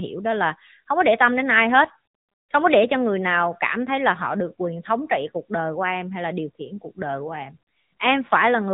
hiểu đó là không có để tâm đến ai hết không có để cho người nào cảm thấy là họ được quyền thống trị cuộc đời của em hay là điều khiển cuộc đời của em em phải là người